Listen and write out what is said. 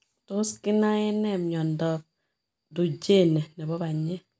Tos kinae nee miondoop Duchenne nepoo panyek ?